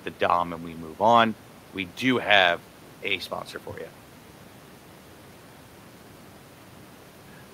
to Dom and we move on, we do have a sponsor for you.